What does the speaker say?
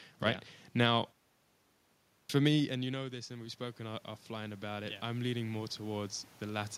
right? Yeah. Now for me, and you know this, and we've spoken offline about it. Yeah. I'm leaning more towards the latter.